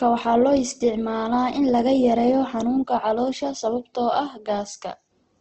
waxaa loo isticmaalaa in lagu yareeyo xanuunka caloosha sababtoo ah gaaska.